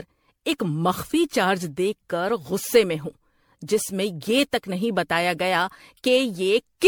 ایک مخفی چارج دیکھ کر غصے میں ہوں، جس میں یہ تک نہیں بتایا گیا کہ یہ